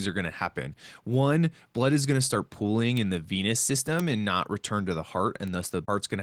are going to happen. One, blood is going to start pooling in the venous system and not return to the heart, and thus the heart's going